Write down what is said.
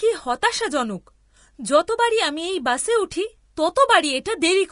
কী হতাশাজনক! যতবারই আমি এই বাসে উঠি, ততবারই এটা দেরি